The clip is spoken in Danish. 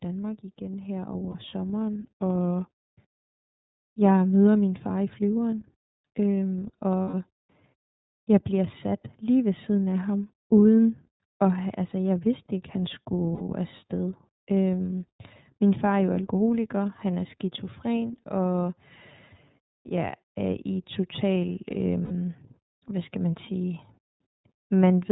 Danmark igen her over sommeren, og jeg møder min far i flyveren, øhm, og jeg bliver sat lige ved siden af ham, uden at have, altså jeg vidste ikke, han skulle afsted. Øhm, min far er jo alkoholiker, han er skizofren, og ja, er i total, øhm, hvad skal man sige, man